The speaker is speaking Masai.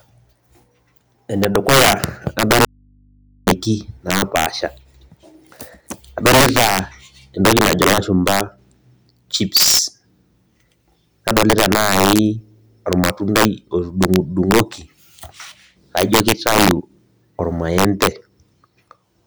Enedukuya adolita indaiki napaasha, adolita entoki najo ilashumpa chips. Nadolita nai ormatuntai otudung'dung'oki, laijo kitayu ormaembe,